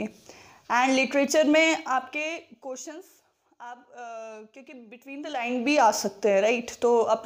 And literature में आपके questions आप uh, क्योंकि बिटवीन द लाइन भी आ सकते हैं राइट right? तो अपना